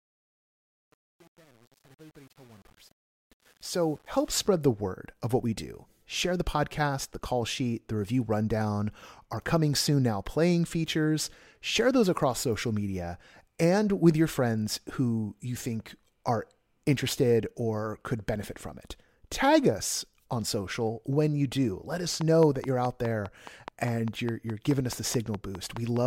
the thing that, that we did then was just had everybody tell one person. So help spread the word of what we do. Share the podcast, the call sheet, the review rundown, our coming soon now playing features. Share those across social media and with your friends who you think are interested or could benefit from it. Tag us on social when you do. Let us know that you're out there and you're you're giving us the signal boost. We love